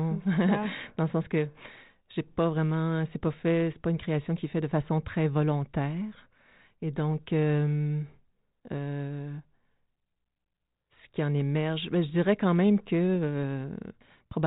dans le sens que j'ai pas vraiment, c'est pas fait, c'est pas une création qui est faite de façon très volontaire. Et donc, euh, euh ce qui en émerge, ben, je dirais quand même que euh,